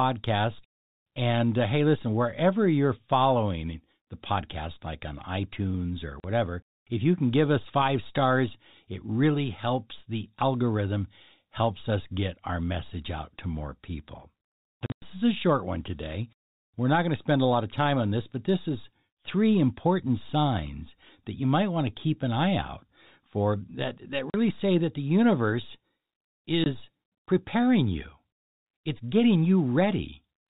podcast. And uh, hey, listen, wherever you're following the podcast, like on iTunes or whatever, if you can give us five stars, it really helps the algorithm, helps us get our message out to more people. And this is a short one today. We're not going to spend a lot of time on this, but this is three important signs that you might want to keep an eye out for that, that really say that the universe is preparing you. It's getting you ready